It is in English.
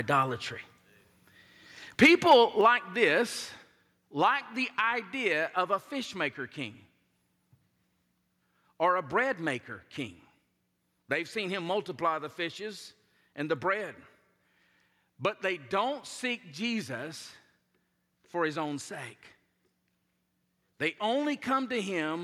idolatry. People like this like the idea of a fishmaker king or a bread maker king. They've seen him multiply the fishes and the bread, but they don't seek Jesus for his own sake. They only come to him